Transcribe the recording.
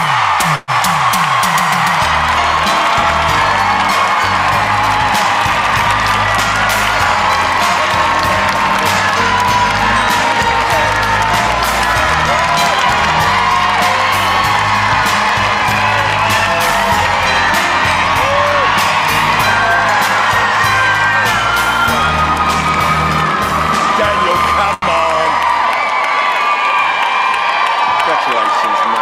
Congratulations,